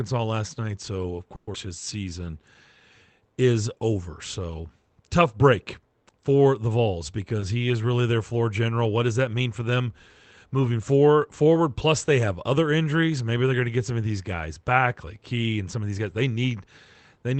last night, so of course his season is over. So tough break for the Vols because he is really their floor general. What does that mean for them moving for, forward? Plus they have other injuries. Maybe they're going to get some of these guys back, like Key and some of these guys. They need they